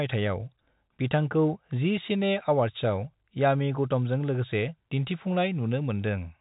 माइथायाव, बिथांखौ जि सिने अवार्ड्सआव यामी गौतमजों लोगोसे दिनथिफुंनाय नुनो मोन्दों।